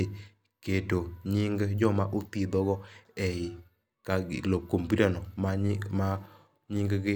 keto nying joma othiedho go eyi kompyuta no ma nying gi